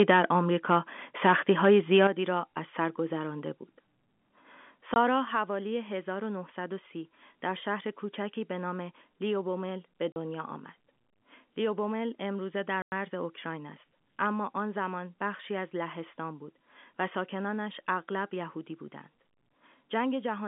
در آمریکا سختی های زیادی را از سر گذرانده بود. سارا حوالی 1930 در شهر کوچکی به نام لیوبومل به دنیا آمد. لیوبومل امروزه در مرز اوکراین است، اما آن زمان بخشی از لهستان بود و ساکنانش اغلب یهودی بودند. جنگ جهانی